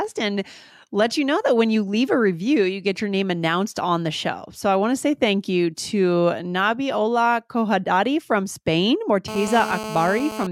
and let you know that when you leave a review, you get your name announced on the show. So I want to say thank you to Nabi Ola Khodadadi from Spain, Morteza Akbari from